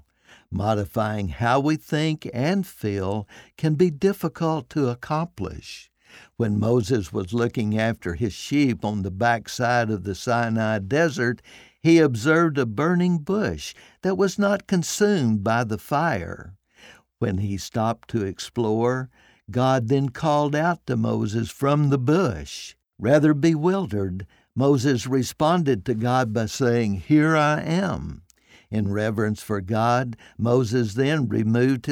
Modifying how we think and feel can be difficult to accomplish. When Moses was looking after his sheep on the backside of the Sinai desert, he observed a burning bush that was not consumed by the fire. When he stopped to explore, God then called out to Moses from the bush. Rather bewildered, Moses responded to God by saying, Here I am. In reverence for God, Moses then removed